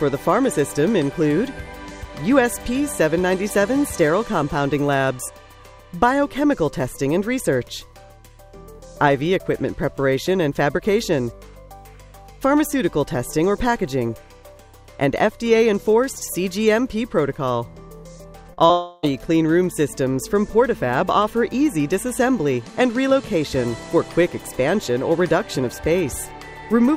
for the PharmaSys include USP 797 Sterile Compounding Labs, Biochemical Testing and Research, IV Equipment Preparation and Fabrication, Pharmaceutical Testing or Packaging, and FDA enforced CGMP protocol. All three clean room systems from Portafab offer easy disassembly and relocation for quick expansion or reduction of space, removable